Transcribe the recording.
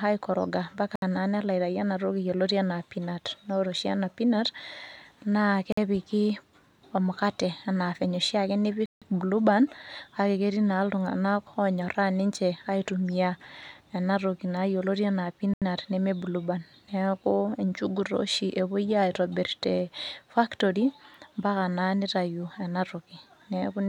aikoroga mpakaa jaa nelo abaki ena toki yioloti enaa peanut. Naa iyiolo oshi ena peanut naa kepiki emukate naa vile oshi ale nipik blueband kake ketii naa iltung'anak onyor ninche aitumia enaa tokii yioloti enaa peanut neme blueband. Neeku enjugu too oshi epuoi aitobirr te factory mpaka naa nitayu ena toki. Neeku